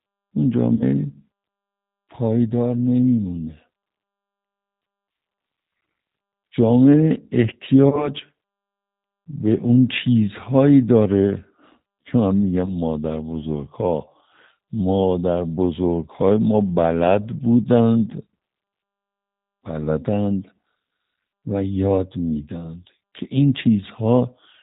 اون جامعه پایدار نمیمونه جامعه احتیاج به اون چیزهایی داره که من میگم مادر بزرگ ها مادر بزرگ های ما بلد بودند بلدند و یاد میدند که این چیزها